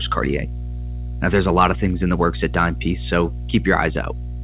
Cartier. Now, there's a lot of things in the works at Dimepiece, so keep your eyes out.